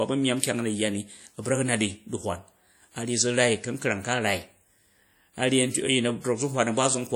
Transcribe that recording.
a̱ ba myamm kyang a na̱ yya ni a̱ brak a̱ nat i duhwan a ryyi za rai, ka̱nkrang ka a̱ rai a ryyi a̱ntyo, a̱yin na drok du̱hwan a̱ba a̱zunkwa